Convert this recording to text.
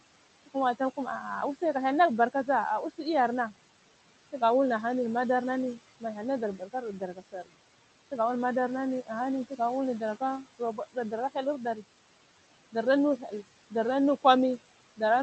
tuga ta kum ah hum nɗiye tiya bura ta tuga ta kum ah use kha hyel nagwa barka ɗza a usu iyarna tuga wul han ni madarna ka hyal nadar basher ɗar tuga walm war na ni a abani ɗara ka yelir ɗari ɗarva nu hyel ɗar ɗa nu komi ɗarda